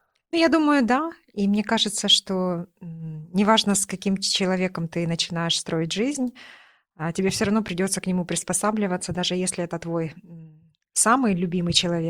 Ну, я думаю, да. И мне кажется, что неважно, с каким человеком ты начинаешь строить жизнь, а, тебе все равно придется к нему приспосабливаться, даже если это твой самый любимый человек.